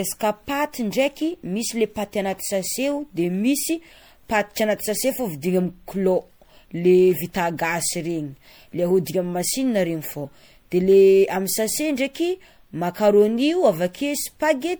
resaka paty ndraiky misy le paty agnaty sase o de misy paty tsy anaty sase fa vidina amy kilao le vita gasy regny, le ahodigny amy masinina regny fogna, de le amy sase ndraikyt macaroni io avekeo spaghetti.